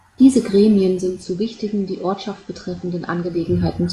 Diese Gremien sind zu wichtigen die Ortschaft betreffenden Angelegenheiten zu